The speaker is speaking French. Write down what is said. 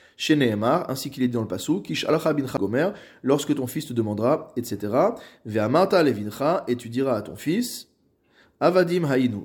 Chez Nehemar, ainsi qu'il est dit dans le Passou, Kish alachabincha vegomer, lorsque ton fils te demandera, etc. Ve'amarta levincha, et tu diras à ton fils, Avadim haInu